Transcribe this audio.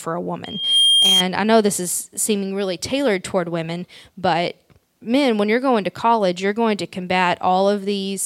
for a woman. And I know this is seeming really tailored toward women, but men, when you're going to college, you're going to combat all of these